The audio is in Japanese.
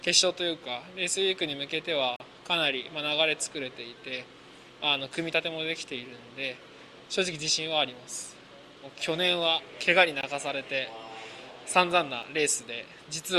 決勝というかレースウィークに向けてはかなり、ま流れ作れていてあの組み立てもできているんで正直自信はあります去年は怪我に泣かされて散々なレースで実